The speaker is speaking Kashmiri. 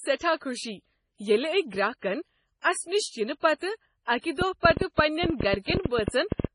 سیٹھاہ خوشی ییٚلہ أکۍ گراكن اسہ نِش ینہ پتہٕ اکہ دۄہہ پتہ پنین گرٕ كین بٲژن